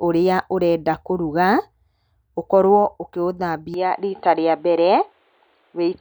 ũrĩa ũrenda kũruga, ũkorwo ũkĩũthambia rita rĩa mbere, ũite